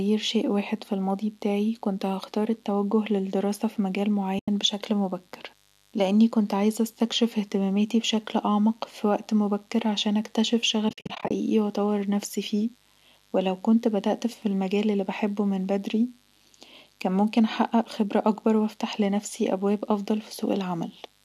شئ واحد في الماضي بتلعي كنت هختار التوجه للدراسه في مجال معين بشكل مبكر لأني كنت عايزه استكشف اهتماماتي بشكل اعمق في وقت مبكر عشان اكتشف شغفي الحقيقي واذور نفسي فيه، ولو كنت بدأت في المجال اللي بحبه من بدري كان ممكن احقق خبره اكبر وافتح لنفسي ابواب افضل في سوق العمل